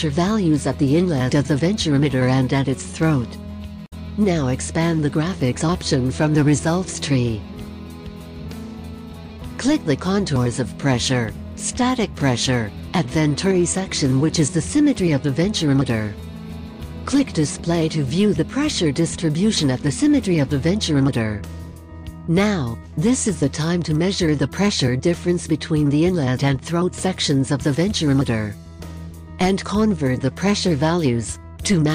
values at the inlet of the venturimeter and at its throat. Now expand the graphics option from the results tree. Click the contours of pressure, static pressure, at Venturi section which is the symmetry of the venturimeter. Click display to view the pressure distribution at the symmetry of the venturimeter. Now, this is the time to measure the pressure difference between the inlet and throat sections of the venturimeter. And convert the pressure values to